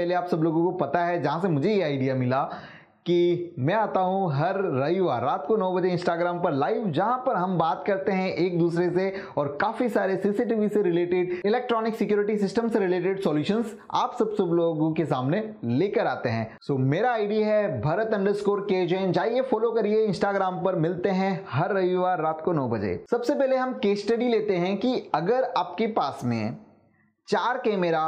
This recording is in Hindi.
पहले आप सब लोगों को पता है जहाँ से मुझे ये आइडिया मिला कि मैं आता हूँ हर रविवार रात को नौ बजे इंस्टाग्राम पर लाइव जहाँ पर हम बात करते हैं एक दूसरे से और काफ़ी सारे सीसीटीवी से रिलेटेड इलेक्ट्रॉनिक सिक्योरिटी सिस्टम से रिलेटेड सॉल्यूशंस आप सब सब लोगों के सामने लेकर आते हैं सो so, मेरा आईडी है भरत अंडर स्कोर के जैन जाइए फॉलो करिए इंस्टाग्राम पर मिलते हैं हर रविवार रात को नौ बजे सबसे पहले हम केस स्टडी लेते हैं कि अगर आपके पास में चार कैमरा